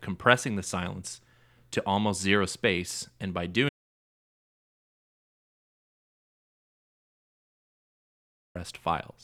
compressing the silence to almost zero space, and by doing uncompressed files.